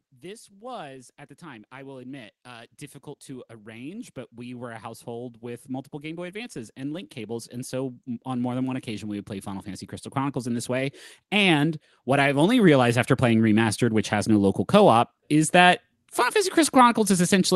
This was, at the time, I will admit, uh, difficult to arrange, but we were a household with multiple Game Boy Advances and link cables. And so, mm, on more than one occasion, we would play Final Fantasy Crystal Chronicles in this way. And what I've only realized after playing Remastered, which has no local co op, is that Final Fantasy Crystal Chronicles is essentially